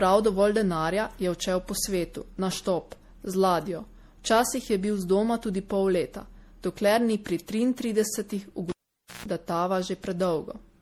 zbral dovolj denarja, je odšel po svetu, na štop, z ladjo, včasih je bil zdoma tudi pol leta, dokler ni pri triintridesetih da tava že predolgo.